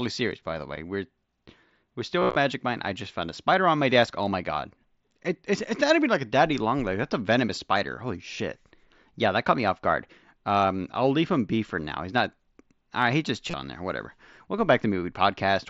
serious, by the way. We're we're still with Magic Mind. I just found a spider on my desk. Oh my god. It, it's, it's not even like a daddy long leg. That's a venomous spider. Holy shit. Yeah, that caught me off guard. Um, I'll leave him be for now. He's not. All right, he's just chilling there. Whatever. Welcome back to the Movie Podcast,